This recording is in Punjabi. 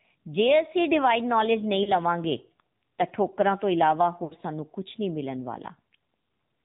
ਜੇ ਅਸੀਂ ਡਿਵਾਈਨ ਨੌਲੇਜ ਨਹੀਂ ਲਵਾਂਗੇ ਤਾਂ ਠੋਕਰਾਂ ਤੋਂ ਇਲਾਵਾ ਹੋਰ ਸਾਨੂੰ ਕੁਝ ਨਹੀਂ ਮਿਲਣ ਵਾਲਾ